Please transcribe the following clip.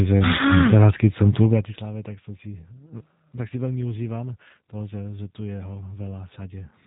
takže Aha. teraz, keď som tu v Bratislave, tak som si tak si veľmi užívam to, že, že tu je ho veľa všade.